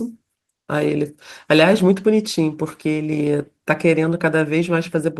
Aí ele, aliás, muito bonitinho, porque ele tá querendo cada vez mais fazer